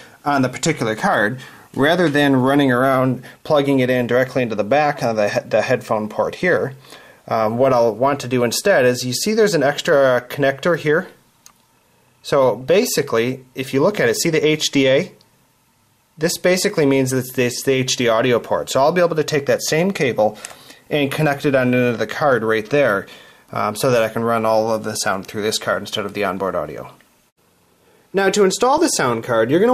on the particular card, rather than running around plugging it in directly into the back of the, the headphone port here, um, what I'll want to do instead is you see there's an extra connector here. So basically, if you look at it, see the HDA? This basically means that it's the HD audio port. So I'll be able to take that same cable and connect it onto the card right there um, so that I can run all of the sound through this card instead of the onboard audio. Now to install the sound card, you're going to